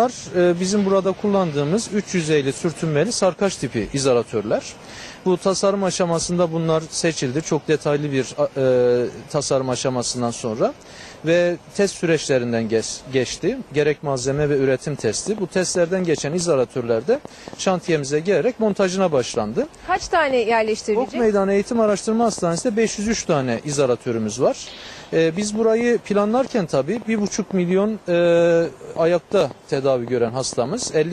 e, bizim burada kullandığımız 350 sürtünmeli sarkaç tipi izolatörler. Bu tasarım aşamasında bunlar seçildi. Çok detaylı bir e, tasarım aşamasından sonra ve test süreçlerinden geç, geçti. Gerek malzeme ve üretim testi. Bu testlerden geçen izolatörlerde şantiyemize gelerek montajına başlandı. Kaç tane yerleştirilecek? Ok Meydanı Eğitim Araştırma Hastanesi'nde 503 tane izolatörümüz var. Ee, biz burayı planlarken tabii 1,5 milyon e, ayakta tedavi gören hastamız 50